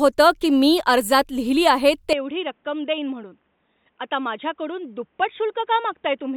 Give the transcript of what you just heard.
होतं की मी अर्जात लिहिली आहे तेवढी रक्कम देईन म्हणून. आता माझ्याकडून दुप्पट शुल्क का मागताय तुम्ही?